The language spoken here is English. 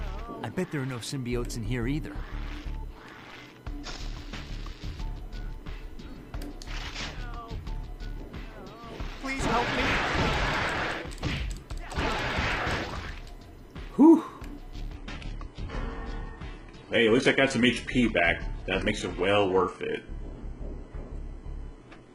I bet there are no symbiotes in here either. Please help me! Whew. Hey, at least I got some HP back. That makes it well worth it.